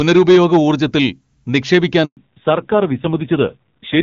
പുനരുപയോഗ ഊർജത്തിൽ നിക്ഷേപിക്കാൻ സർക്കാർ വിസമ്മതിച്ചത്